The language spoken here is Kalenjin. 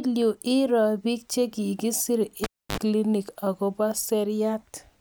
yu iroo pik chegigisir clinik akopo seriat